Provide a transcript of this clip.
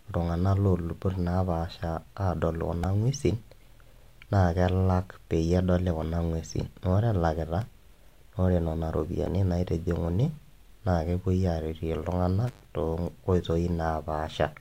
iltung'anak loolubot naapasha adol kuna ng'uesin naa kelak peedoli kuna ng'uesin naa ore elakita kuna ng'uesin naa kepuoi iltung'anak toonkoitoi naapasha